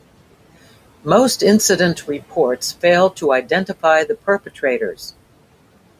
Most incident reports fail to identify the perpetrators.